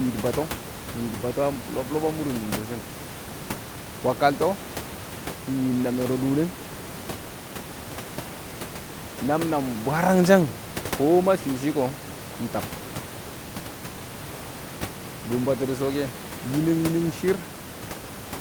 dɪ batɔ lɔb-lɔb a mʊrɪn nɪn dɪɪrr shɪn kwalaltɔ ɪng wɪ namɛn rɔddɔ winəng nam nam bwarang shang kɔ ma shwɪɪ shɪ kɔ, ɪng tab dɔn batɔ dɪ shɔ, kɛ yinəng yinəng shɪrr